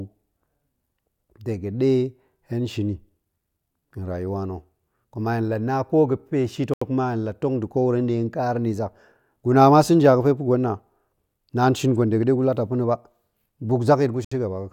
de ga̱ ɗe hen shini n rayuwa na̱ kuma hen la na ko ga̱ pe shit hok ma, hen la tong da̱ kowuro hen de ƙaar ni zak, gu na masenger ga̱ pe muop pa̱ gwen na naan shin gwen de ga̱ fe ɗe gu lat a pa̱na̱ ba, buk zakyit gu shigaba ga̱